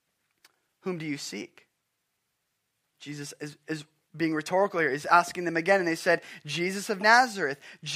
Whom do you seek? Jesus is, is being rhetorical here, he's asking them again. And they said, Jesus of Nazareth.